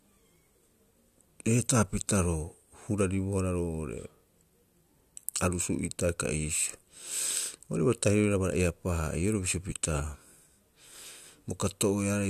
heetaapita ro huraribohara roo'ore arusu'ita kai iisio. Oira o tahiroraba eapaa- haa'ieroo bisio pita, bo kato'oeaarei